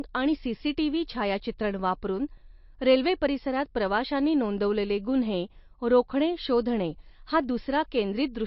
आणि सीसीटीव्ही छायाचित्रण वापरून रेल्वे परिसरात प्रवाशांनी नोंदवलेले गुन्हे रोखणे शोधणे हा दुसरा केंद्रित